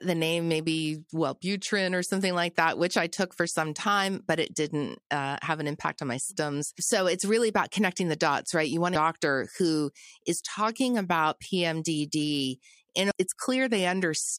the name maybe Wellbutrin or something like that which I took for some time but it didn't uh, have an impact on my symptoms so it's really about connecting the dots right you want doctor who is talking about PMDD in it's clear they